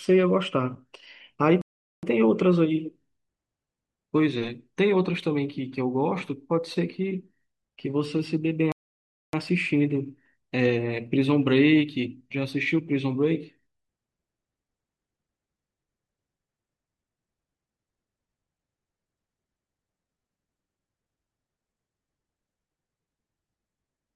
que você ia gostar. Aí tem outras aí Pois é. Tem outras também que, que eu gosto, pode ser que, que você se dê bem assistindo. É, Prison Break, já assistiu Prison Break?